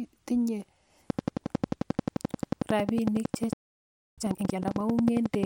kotinye rapinik checheang engkialda mau ng'endek